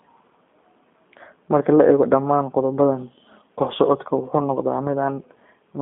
Marka la eego dhammaan qodobbadan, koox socodka wuxuu noqdaa